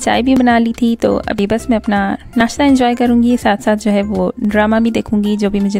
चाय भी बना ली थी तो अभी बस मैं अपना नाश्ता एंजॉय करूँगी साथ साथ जो है वो ड्रामा भी देखूँगी जो भी मुझे